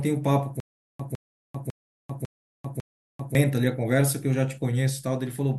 tenho papo com fomenta ali a conversa que eu já te conheço e tal. Daí ele falou,